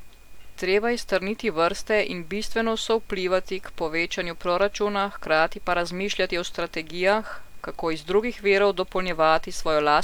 Treba je strniti vrste in bistveno sovplivati k povečanju proračuna, hkrati pa razmišljati o strategijah, kako iz drugih virov dopolnjevati svojo